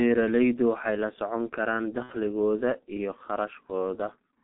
Beeraleydu waxay la socon karaan dakhligooda iyo kharashkooda.